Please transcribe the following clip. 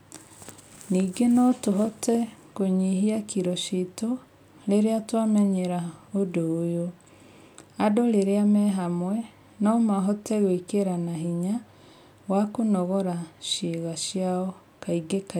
Ningĩ notũhote kũnyihia kiro ciitũ rĩrĩa twamenyera ũndũ ũyũ. Andũ rĩrĩa me hamwe nomahote gwĩkĩrana hinya wa kũnogora ciĩga ciao kaingĩ